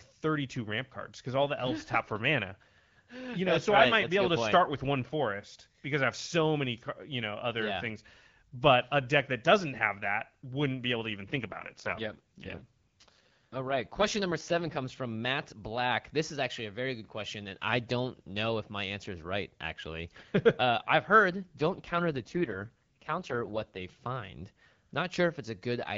32 ramp cards because all the elves tap for mana. You know, That's so right. I might That's be able to point. start with one forest because I have so many, you know, other yeah. things. But a deck that doesn't have that wouldn't be able to even think about it. So, yep. yeah. yeah. All right. Question number seven comes from Matt Black. This is actually a very good question, and I don't know if my answer is right, actually. uh, I've heard don't counter the tutor, counter what they find. Not sure if it's a good